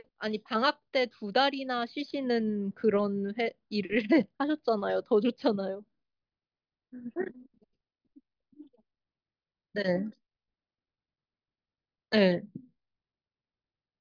아니, 방학 때 두 달이나 쉬시는 그런 회, 일을 하셨잖아요. 더 좋잖아요. 네. 네.